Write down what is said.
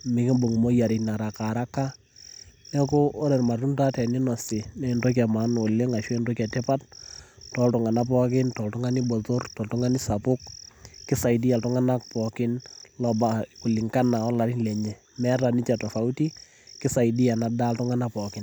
mikibung' imoyiaritin arakaraka, neeku ore irmatunda teninosi, na entoki emaana oleng' ashu entoki etipat, toltung'anak pookin, toltung'ani botor, toltung'ani sapuk, kisaidia iltung'anak pookin kulingana olarin lenye. Meeta ninche tofauti, kisaidia ena daa iltung'anak pookin.